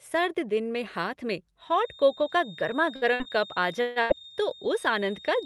सर्द दिन में हाथ में हॉट कोको का गर्मागरम कप आ जाए तो उस आनंद का जवाब